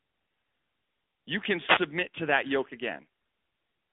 You can submit to that yoke again.